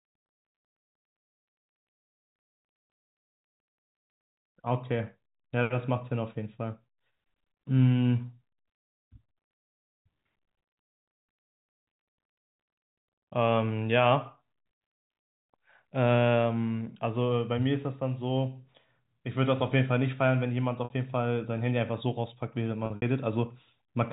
Okay, ja, das macht Sinn auf jeden Fall. Mm, ähm, ja. Ähm, also bei mir ist das dann so, ich würde das auf jeden Fall nicht feiern, wenn jemand auf jeden Fall sein Handy einfach so rauspackt, während man redet. Also man